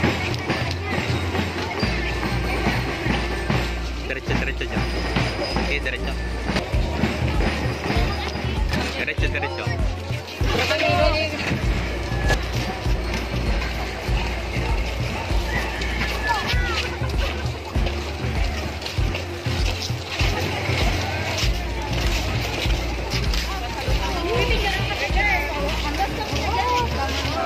Diretso, diretso nyo. Okay, diretso.